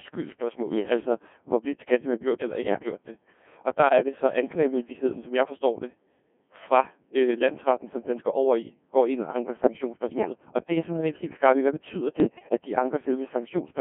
skyldspørgsmålet, yes. altså hvorvidt Gantim har gjort det eller ikke ja. har gjort det. Og der er det så anklagemyndigheden, som jeg forstår det, fra øh, landsretten, som den skal over i, går ind og anker sanktionsspørgsmålet. Ja. Og det er simpelthen ikke helt skarpt i. Hvad betyder det, at de anker selve sanktionsspørgsmålet?